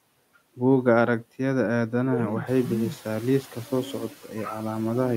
Bugga Aragtiyaha Aadanaha waxay bixisaa liiska soo socda ee calaamadaha